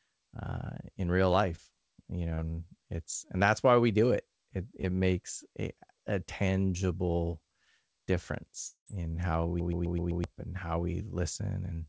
uh, in real life. You know, it's and that's why we do it. It it makes a, a tangible difference in how we up and how we listen and